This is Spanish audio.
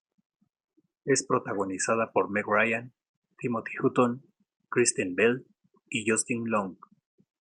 Es protagonizada por Meg Ryan, Timothy Hutton, Kristen Bell y Justin Long.